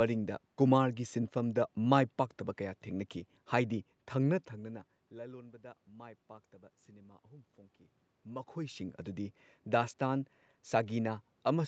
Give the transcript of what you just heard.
ꯄꯔꯤꯡꯗ ꯀꯨꯃꯥꯔꯒꯤ ꯁꯤꯟꯐꯝꯗ ꯃꯥꯢꯄꯥꯛꯇꯕ ꯀꯌꯥ ꯊꯦꯡꯅꯈꯤ, ꯍꯥꯢꯗꯤ ꯊꯪꯅ ꯊꯪꯅꯅꯥ ꯂꯂꯣꯟꯕꯗ ꯃꯥꯢꯄꯥꯛꯇꯕ ꯁꯤꯅꯦꯃꯥ ꯑꯍꯨꯝ ꯐꯣꯡꯈꯤ, ꯃꯈꯣꯢꯁꯤꯡ ꯑꯗꯨꯗꯤ ꯗꯥꯁ꯭ꯇꯥꯟ, ꯁꯥꯒꯤꯅꯥ,